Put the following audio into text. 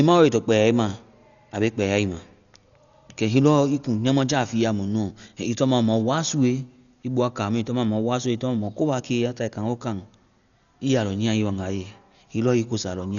ma wo ai to kpɛya ii ma. a be kpɛya i ma. Kɛ hiŋi lɔ ii kuŋ ndiamɔja fiya mɔnuɔ, and ii tɔma mo wasue, ii bɔa kaamu, ii tɔ ma mɔ wasue. Ii tɔŋ mɔ kobake. Ya tae kaŋ ii tɔ mɔ kobakee, ya tae kaŋgokan, ii ya lɔ nyia ii waŋga ye. Hini lɔ ii kosa lɔ nyiia,